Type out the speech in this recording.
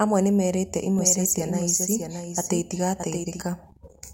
Amwe nĩmerĩte imwe cia ciana ici atĩ itigateithĩka